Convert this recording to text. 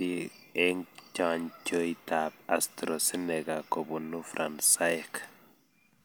eng' chnjoitab Astra Zeneca kobunu Fransaek.